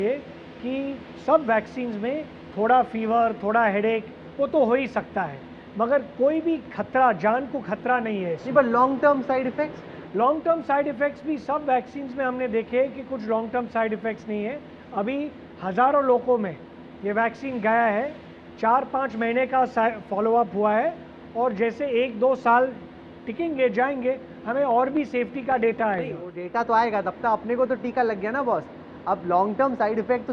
कि सब वैक्सीन में थोड़ा फीवर थोड़ा हेडेक वो तो हो ही सकता है मगर कोई भी खतरा जान को खतरा नहीं है long term side effects long term side effects भी सब वैक्सीन में हमने देखे कि कुछ लॉन्ग टर्म साइड इफ़ेक्ट्स नहीं है अभी हज़ारों लोगों में ये वैक्सीन गया है चार पाँच महीने का फॉलोअप हुआ है और जैसे एक दो साल टिकेंगे जाएंगे हमें और भी सेफ्टी का डेटा आएगा वो डेटा तो आएगा तब तक तो अपने को तो टीका लग गया ना बॉस अब लॉन्ग टर्म साइड इफेक्ट तो